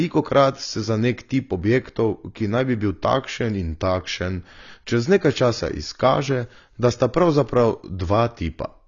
Velikokrat se za nek tip objektov, ki naj bi bil takšen in takšen, čez nekaj časa izkaže, da sta pravzaprav dva tipa.